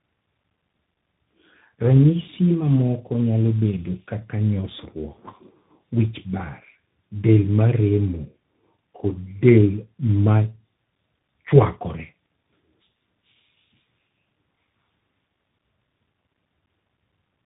Ranyisi mamoko nyalo bedo kaka nyosruok, wich bar, del maremo, kod del machuakore.